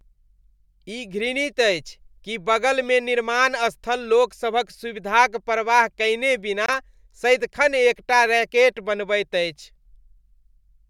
ई घृणित अछि कि बगलमे निर्माण स्थल लोकसभक सुविधाक परवाह कयने बिना सदिखन एक टा रैकेट बनबैत अछि।